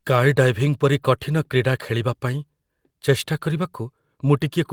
sky diving ପରି କଠିନ କ୍ରୀଡ଼ା ଖେଳିବା ପାଇଁ ଚେଷ୍ଟା କରିବାକୁ ମୁଁ ଟିକିଏ